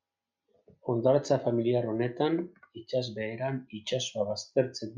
Hondartza familiar honetan, itsasbeheran, itsasoa baztertzen